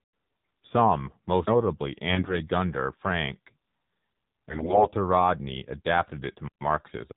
Some, most notably Andre Gunder Frank and Walter Rodney adapted it to Marxism.